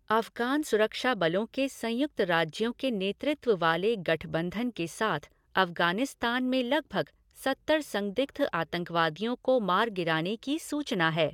अफ़गान सुरक्षा बलों के संयुक्त राज्यों के नेतृत्व वाले गठबंधन के साथ अफ़गानिस्तान में लगभग सत्तर संदिग्ध आतंकवादियों को मार गिराने की सूचना है।